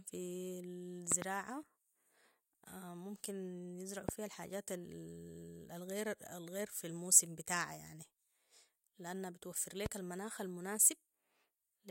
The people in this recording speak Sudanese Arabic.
في الزراعة ممكن يزرعوا فيها الحاجات الغير الغير في الموسم بتاعها يعني لانها بتوفر ليك المناخ المناسب